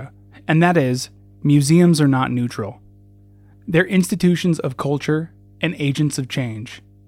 and that is museums are not neutral. They're institutions of culture and agents of change.